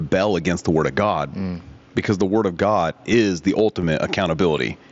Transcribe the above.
rebel against the Word of God, mm. because the Word of God is the ultimate accountability.